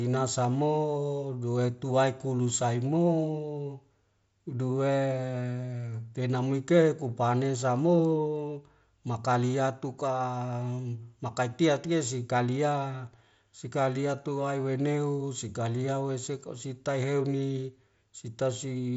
uladinasa mo duwe tuwaik kulusaimo duwe tenamuik ke kupane sama mo makaliatuk a makatia tia si kali a sikalia tu wae weneu sikaliau wesek osek ositai heu ni sitausi